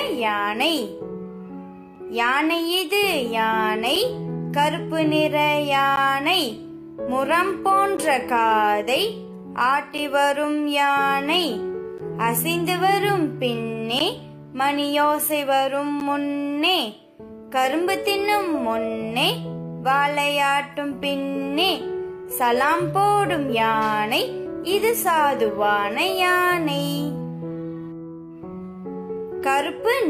யானை யானை இது யானை கருப்பு நிற யானை முரம் போன்ற காதை ஆட்டி வரும் யானை அசைந்து வரும் பின்னே மணியோசை வரும் முன்னே கரும்பு தின்னும் முன்னே வாழையாட்டும் பின்னே சலாம் போடும் யானை இது சாதுவான யானை கருப்பு